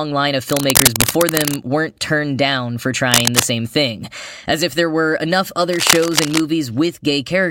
line of filmmakers before them weren't turned down for trying the same thing, as if there were enough other shows and movies with gay